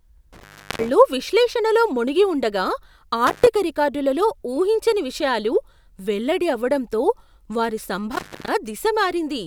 విశ్లేషణలో ముణిగి ఉండగా, ఆర్థిక రికార్డులలో ఊహించని విషయాలు వెల్లడి అవడంతో వారి సంభాషణ దిశ మారింది.